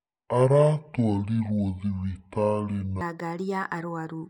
Aratwarirwo thibitarĩ ya na gari ya arwaru